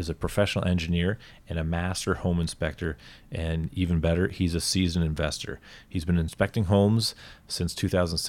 is a professional engineer and a master home inspector, and even better, he's a seasoned investor. He's been inspecting homes since 2006.